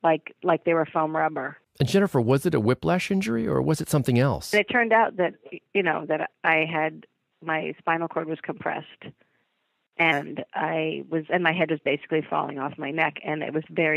like like they were foam rubber. And Jennifer, was it a whiplash injury or was it something else? And it turned out that you know that I had my spinal cord was compressed and I was and my head was basically falling off my neck and it was very